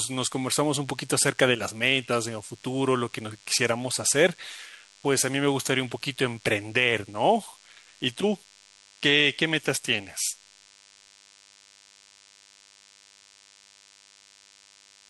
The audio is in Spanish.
nos conversamos un poquito acerca de las metas en el futuro, lo que nos quisiéramos hacer? Pues a mí me gustaría un poquito emprender, ¿no? ¿Y tú? ¿Qué, qué metas tienes?